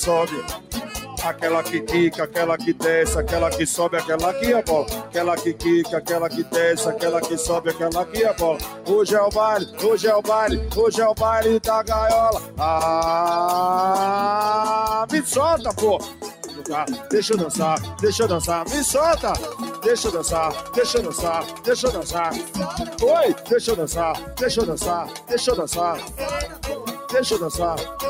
sobe, aquela que quica, aquela que desce, aquela que sobe, aquela que rebola, aquela que quica, aquela que desce, aquela que sobe, aquela que rebola. Hoje é o baile, hoje é o baile, hoje é o baile da gaiola. Ah, me solta, pô! deixa eu dançar, deixa eu dançar, me solta. Deixa eu dançar, deixa eu dançar, deixa eu dançar. Oi, deixa eu dançar, deixa eu dançar, deixa eu dançar. Deixa eu dançar.